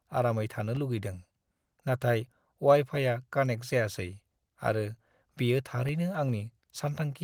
आरामै थानो लुगैदों, नाथाय अवाइ-फाइआ कानेक्ट जायासै आरो बेयो थारैनो आंनि सानथांखि